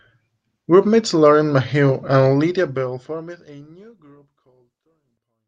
Groupmates Lauren Mayhew and Lydia Bell formed a new group called "Turning Point".